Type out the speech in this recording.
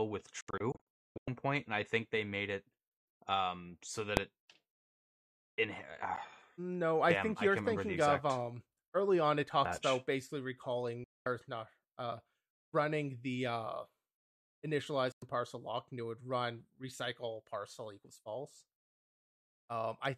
with true at one point, and I think they made it um, so that it. In no, I Damn, think you're I thinking of um, early on. It talks patch. about basically recalling or not uh, running the uh, initialize from parcel lock, and it would run recycle parcel equals false. Um, I